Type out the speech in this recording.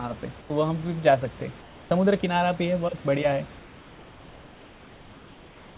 वहां पे तो वो हम भी जा सकते हैं समुद्र किनारा भी है बहुत बढ़िया है